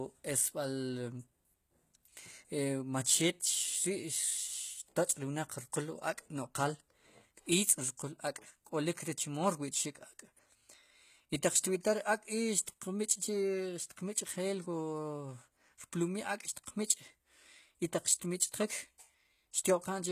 esb'al macheet ri xtoch'ri wnaq ri rqul ri ak' no'qal kb'iitz'rqul ak' k'olik chemo rwi'txik ke ak' i taq xwitaj ri ak' i xtiq mich' chi xtiq mich'njeel wu rplumil ak' tiq micha'ataq xtmich'tjik xtyo'qan